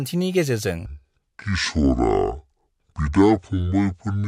गेजेरजों, किश'रा बिदा-फंबायफोरनि